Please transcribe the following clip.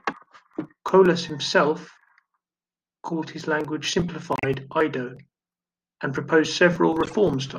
Colas himself called his language "simplified Ido" and proposed several reforms to